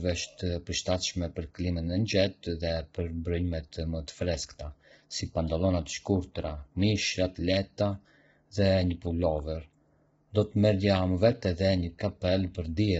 veshje të përshtatshme për klimën e nxehtë dhe për mbrëmjet më të freskëta, si pantallona të shkurtra, këmisha të lehta, dhe një pulovër. Do të merrja me vete edhe një kapele për